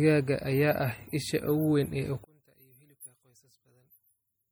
Digaagga ayaa ah isha ugu weyn ee ukunta iyo hilibka qoysas badan.